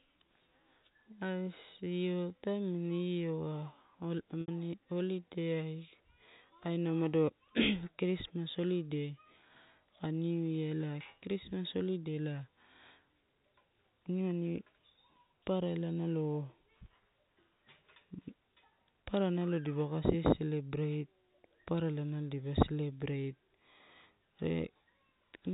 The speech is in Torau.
Ais io taim amini io ai hol, amani holidayai, kaina umada krismas holiday aka new yeari elai. Krismas holiday ela nimani papara ela nalo, papara nalo elipaka seselebreit, papara nalo dipa selebreit are